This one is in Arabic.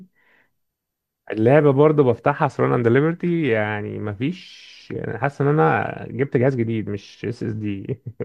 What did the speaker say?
اللعبة برضو بفتحها ثرون اند ليبرتي يعني مفيش يعني حاسس ان انا جبت جهاز جديد مش اس اس دي